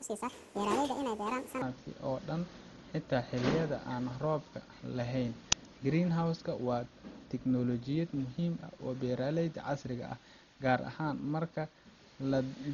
u siisaa beeraleyda inay beeraan sannadka oo dhan, xitaa xilliyada aan roobka la helin. greenhouse ka waa tiknoolojiyad muhiim u ah beeralayda casriga ah, gaar ahaan marka la